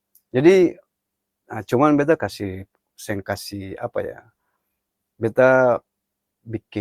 jadi a cuman beta kase seng kasi apa ya? Beta